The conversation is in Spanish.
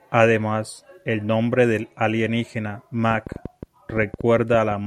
Además, el nombre del alienígena "Mac" recuerda a la